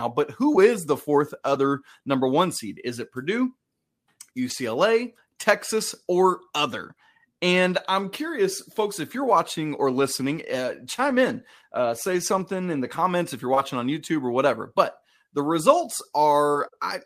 but who is the fourth other number one seed? Is it Purdue, UCLA, Texas, or other? And I'm curious, folks, if you're watching or listening, uh, chime in, uh, say something in the comments if you're watching on YouTube or whatever. But the results are, I,